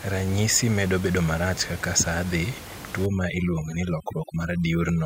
Ranyisi medo bedo marach kaka saa dhi, tuo ma iluongo ni lokruok mar diurnal